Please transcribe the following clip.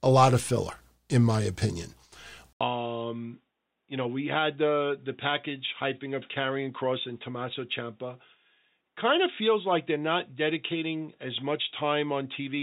a lot of filler, in my opinion. Um, you know, we had the the package hyping of Karrion Kross and Tommaso Ciampa. Kind of feels like they're not dedicating as much time on TV